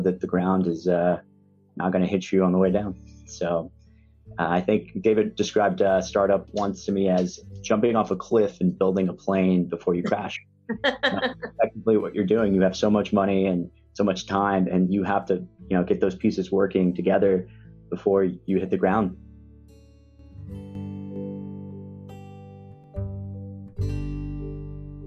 that the ground is uh, not going to hit you on the way down. So uh, I think David described a uh, startup once to me as jumping off a cliff and building a plane before you crash. technically what you're doing. You have so much money and so much time and you have to you know get those pieces working together before you hit the ground